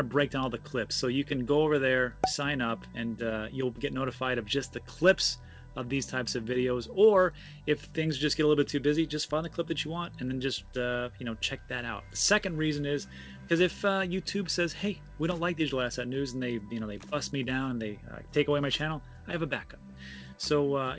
to break down all the clips. So you can go over there, sign up, and uh, you'll get notified of just the clips of these types of videos. Or if things just get a little bit too busy, just find the clip that you want and then just uh, you know check that out. The second reason is because if uh, YouTube says, "Hey, we don't like digital asset news," and they you know they bust me down and they uh, take away my channel, I have a backup. So uh,